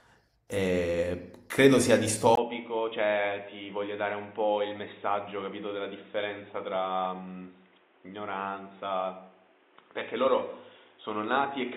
E credo sia distopico, cioè ti voglio dare un po' il messaggio, capito, della differenza tra mh, ignoranza, perché loro sono nati e